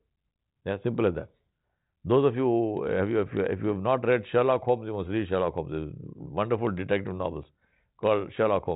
Yeah, simple as that. Those of you, eh, have you, if, you, if you have not read Sherlock Holmes, you must read Sherlock Holmes. There's wonderful detective novels called Sherlock Holmes.